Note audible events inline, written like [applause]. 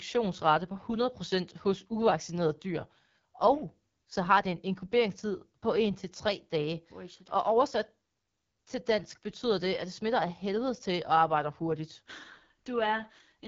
infektionsrate på 100% hos uvaccinerede dyr. Og så har det en inkuberingstid på 1-3 dage. og oversat til dansk betyder det, at det smitter af helvedes til og arbejder hurtigt. [laughs] Du er en